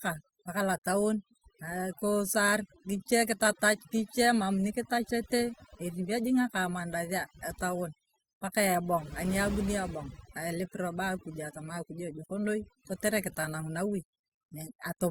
paka lataon kiusar kitatach, kichie mam nikitachiete, erimio jik ng’akaa mandazia etaon paka, ebong anieboni ebong etip robo akuju ejoko noi kotere kotanangis nawui